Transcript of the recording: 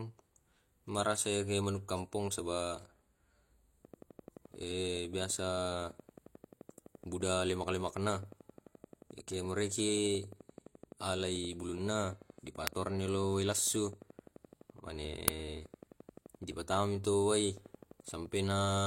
marasa yake manuk kampong saba eh biasa buda kalemukanna. Yake muraiki alai bulunna dipatolloreng dolo wai lassu, mani dipatma tu wai. Sampaina